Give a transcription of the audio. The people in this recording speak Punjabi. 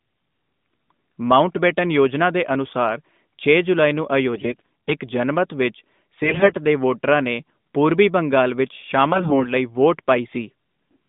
ਮਾਊਂਟਬੈਟਨ ਯੋਜਨਾ ਦੇ ਅਨੁਸਾਰ, ਛੇ ਜੁਲਾਈ ਨੂੰ ਆਯੋਜਿਤ ਇੱਕ ਜਨਮਤ ਵਿੱਚ ਸਿਲਹਟ ਦੇ ਵੋਟਰਾਂ ਨੇ ਪੂਰਬੀ ਬੰਗਾਲ ਵਿੱਚ ਸ਼ਾਮਲ ਹੋਣ ਲਈ ਵੋਟ ਪਾਈ ਸੀ।